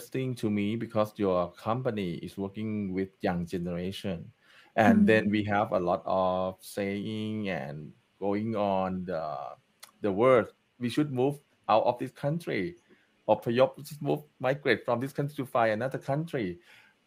to me because your company is working with young generation, and mm-hmm. then we have a lot of saying and going on the the world. we should move out of this country, or move migrate from this country to find another country.